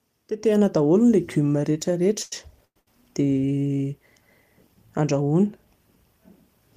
Tetehina daholo ny légume rehetrarehetra dia andrahoina